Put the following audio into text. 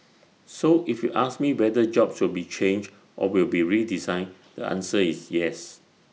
so if you ask me whether jobs will be changed or will be redesigned the answer is yes